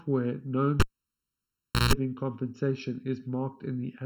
Software known compensation is marked in the